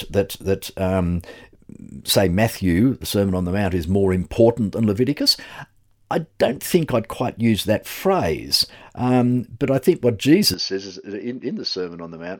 that that um, say Matthew, the Sermon on the Mount, is more important than Leviticus? I don't think I'd quite use that phrase, um, but I think what Jesus says in, in the Sermon on the Mount